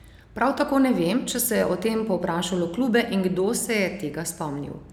Prav tako ne vem, če se je o tem povprašalo klube in kdo se je tega spomnil?